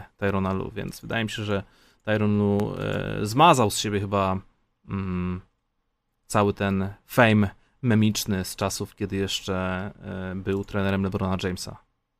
Tyrona Lu, więc wydaje mi się, że Tyron Lu e, zmazał z siebie chyba mm, cały ten fame memiczny z czasów, kiedy jeszcze e, był trenerem LeBrona Jamesa.